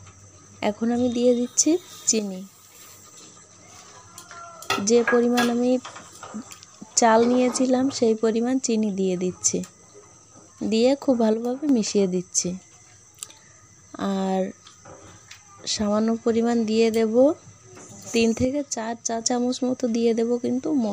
এখন আমি দিয়ে দিচ্ছি চিনি যে পরিমাণ আমি চাল নিয়েছিলাম সেই পরিমাণ চিনি দিয়ে দিচ্ছি দিয়ে খুব ভালোভাবে মিশিয়ে দিচ্ছি আর সামান্য পরিমাণ দিয়ে দেব তিন থেকে চার চা চামচ মতো দিয়ে দেব কিন্তু